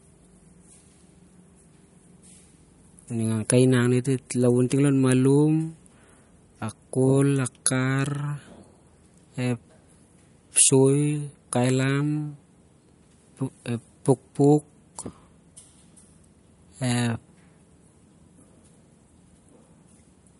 Ningan kai inang na dit laun ting anlon malum, a kul, a kar. ap episoi, kailam, ep pukpuk. ep